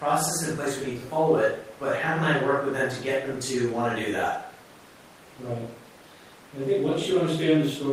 process in place. We need to follow it. But how can I work with them to get them to want to do that? Right. I think once you understand the story